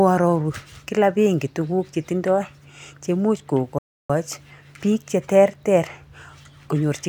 koaroru kila benki tuguk chetindoi chemuch kokooch biik cheterter konyorjigei